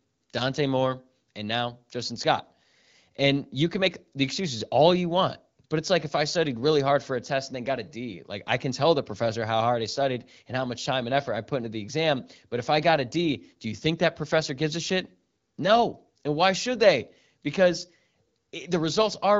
Dante Moore, and now Justin Scott. And you can make the excuses all you want. But it's like if I studied really hard for a test and then got a D, like I can tell the professor how hard I studied and how much time and effort I put into the exam. But if I got a D, do you think that professor gives a shit? No. And why should they? Because the results are